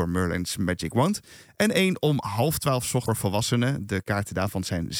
Merlin's Magic Wand. En één om half twaalf s ochtends voor volwassenen. De kaarten daarvan zijn